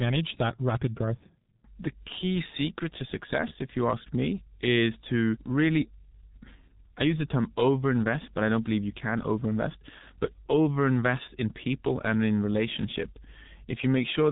managed that rapid growth? The key secret to success, if you ask me, is to really. I use the term overinvest, but I don't believe you can overinvest. But overinvest in people and in relationship. If you make sure